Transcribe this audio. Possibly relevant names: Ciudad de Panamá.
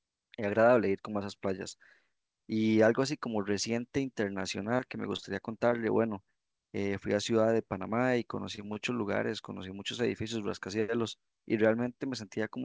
agradable ir como a esas playas. Y algo así como reciente internacional que me gustaría contarle, bueno, eh, fui a Ciudad de Panamá y conocí muchos lugares, conocí muchos edificios, rascacielos, y realmente me sentía como